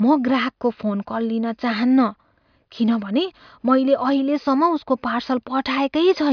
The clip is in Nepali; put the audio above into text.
म ग्राहकको फोन कल लिन चाहन्नँ किनभने मैले अहिलेसम्म उसको पार्सल पठाएकै